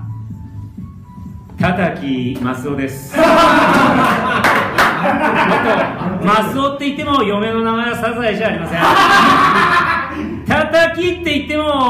たたきマスオですマスオって言っても嫁の名前はサザエじゃありませんたたきって言って